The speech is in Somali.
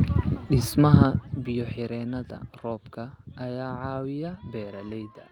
Dhismaha biyo-xireennada roobka ayaa caawiya beeralayda.